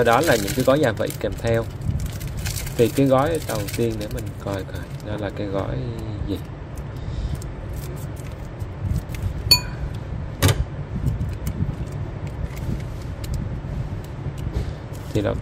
đó là những cái gói gia vị kèm theo thì cái gói đầu tiên để mình coi coi đó là cái gói gì thì đầu